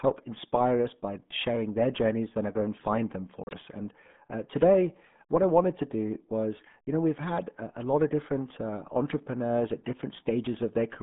help inspire us by sharing their journeys, then I go and find them for us. And uh, today, what I wanted to do was, you know, we've had a, a lot of different uh, entrepreneurs at different stages of their